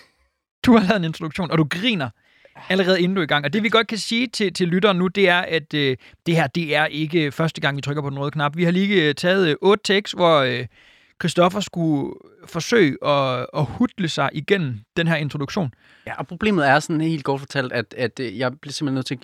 Du har lavet en introduktion, og du griner allerede inden du er i gang. Og det vi godt kan sige til, til lytteren nu, det er, at øh, det her det er ikke øh, første gang, vi trykker på den røde knap. Vi har lige øh, taget øh, otte tekst, hvor øh, Christoffer skulle forsøge at, at hudle sig igennem den her introduktion. Ja, og problemet er sådan helt kort fortalt, at, at øh, jeg bliver simpelthen nødt til at